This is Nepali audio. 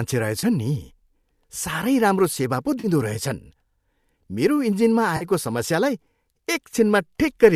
मान्छे रहेछन् नि। साह्रै राम्रो सेवा पो दिँदोरहेछन्। मेरो इन्जिनमा आएको समस्यालाई एक छिनमा ठिक